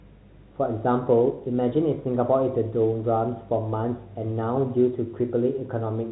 for example imagine if Singapore is a doldrums for months and now due to crippling economic